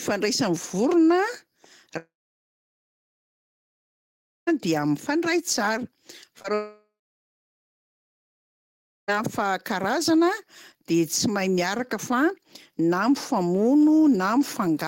ifandraisan'ny vorona: dia mifandray tsara fa raha hafa karazana de tsy mahay miaraka fa na mifamono na mifangalatra